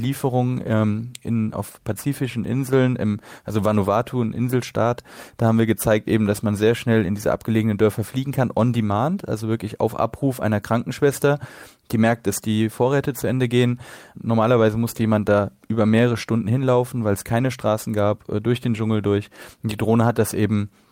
Lieferungen ähm, in, auf pazifischen Inseln, im, also Vanuatu, ein Inselstaat. Da haben wir gezeigt eben, dass man sehr schnell in diese abgelegenen Dörfer fliegen kann, on demand, also wirklich auf Abruf einer Krankenschwester, die merkt, dass die Vorräte zu Ende gehen. Normalerweise musste jemand da über mehrere Stunden hinlaufen, weil es keine Straßen gab, äh, durch den Dschungel durch. Und die Drohne hat das eben